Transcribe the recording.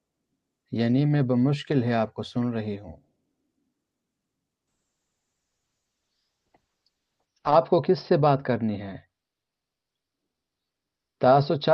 यानी मैं बमुश्किल है आपको सुन रही हूँ आपको किससे बात करनी है तासु चा